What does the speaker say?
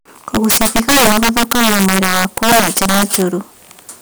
Kũgucia thigara nĩgũthũkagia mwĩrĩ waku na njĩra njũru.